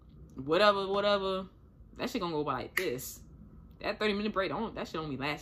whatever, whatever, that shit gonna go by like this. That 30 minute break don't that shit don't be lasting.